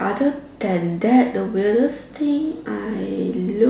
other than that the weirdest thing I